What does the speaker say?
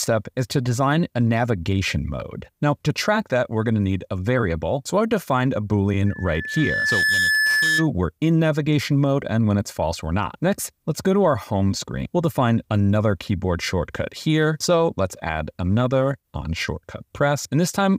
step is to design a navigation mode. Now, to track that, we're going to need a variable. So I defined a Boolean right here. So when it's true, we're in navigation mode, and when it's false, we're not. Next, let's go to our home screen. We'll define another keyboard shortcut here. So let's add another on shortcut press. And this time